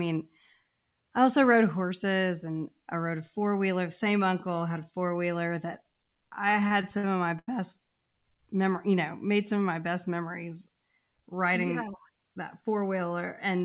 mean, I also rode horses and I rode a four-wheeler. Same uncle had a four-wheeler that I had some of my best memory, you know, made some of my best memories riding yeah. that four-wheeler and